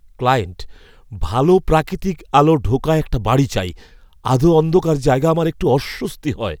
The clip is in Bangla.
ক্লায়েন্ট, "ভালো প্রাকৃতিক আলো ঢোকা একটা বাড়ি চাই, আধো অন্ধকার জায়গায় আমার একটু অস্বস্তি হয়।"